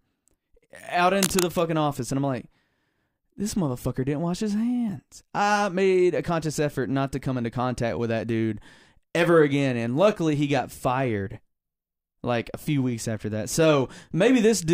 out into the fucking office, and I'm like, this motherfucker didn't wash his hands. I made a conscious effort not to come into contact with that dude ever again, and luckily he got fired like a few weeks after that. So maybe this